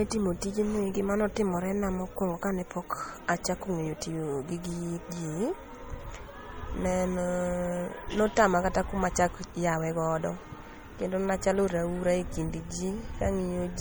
timo tijni, gimane otimore na mokuongo kane pok achako ng'eyo kak aitiyo gi gigi, ne en, notama kata kuma achak yawe godo kendo nachalo raura e kind jii kangiyo